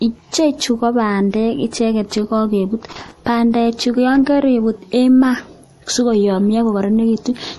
Ichechu ko bandek icheket chekokebut, bandechu yoon koribut imaa sikoyomnyo kokoronekitu,